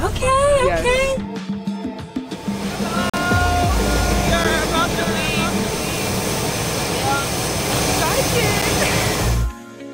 okay. Yes. Hello, we are about to leave.